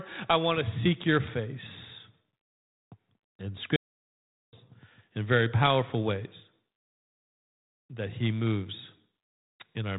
I want to seek your face. And scripture us in very powerful ways that he moves in our